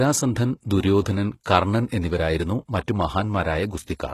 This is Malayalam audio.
ജരാസന്ധൻ, ദുര്യോധനൻ, കർണ്ണൻ എന്നിവരായിരുന്നു മറ്റ് മഹാന്മാരായ ഗുസ്തിക്കാർ.